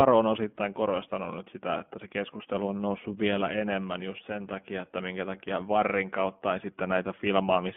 varo on osittain korostanut nyt sitä, että se keskustelu on noussut vielä enemmän just sen takia, että minkä takia varrin kautta ei sitten näitä filmaamisia